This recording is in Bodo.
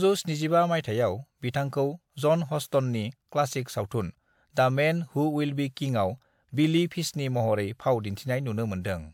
1975 माइथायाव बिथांखौ जन हस्टननि क्लासिक सावथुन 'the' man who will be किंग'आव बिली फिशनि महरै फाव दिनथिनाय नुनो मोनदों ।